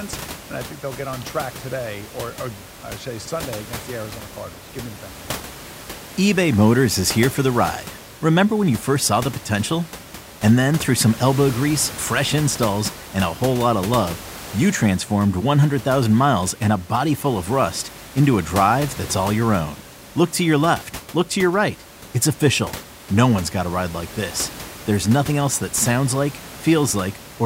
and I think they'll get on track today, or, or I say Sunday against the Arizona Cardinals. Give me the Bengals. eBay Motors is here for the ride. Remember when you first saw the potential? And then through some elbow grease, fresh installs, and a whole lot of love, you transformed 100,000 miles and a body full of rust into a drive that's all your own. Look to your left, look to your right. It's official. No one's got a ride like this. There's nothing else that sounds like, feels like, or